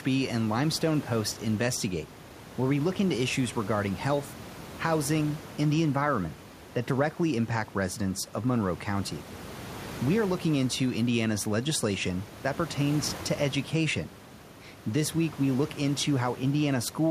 and Limestone Post Investigate, where we look into issues regarding health, housing, and the environment that directly impact residents of Monroe County. We are looking into Indiana's legislation that pertains to education. This week, we look into how Indiana schools